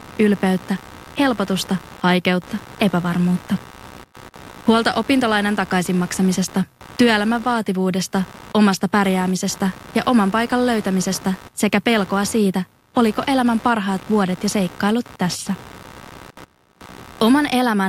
ylpeyttä, helpotusta, haikeutta, epävarmuutta. Huolta opintolainan takaisinmaksamisesta, työelämän vaativuudesta, omasta pärjäämisestä ja oman paikan löytämisestä sekä pelkoa siitä, oliko elämän parhaat vuodet ja seikkailut tässä. Oman elämän